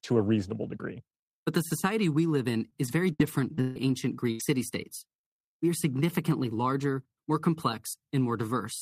to a reasonable degree. But the society we live in is very different than the ancient Greek city states. We are significantly larger, more complex, and more diverse.